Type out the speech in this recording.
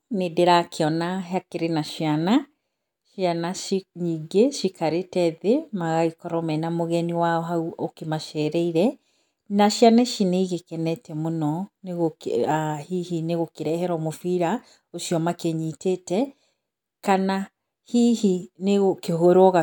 nĩ ndĩrakĩona hakĩrĩ na ciana. Ciana nyingĩ cikarĩte thĩ, magagĩkorwo mena mũgeni wao hau ũkĩmacereire. Na ciana ici nĩ igĩkenete mũno, hihi nĩ gũkĩreherwo mũbira ũcio makĩnyitĩte, kana hihi nĩgũkĩhũrwo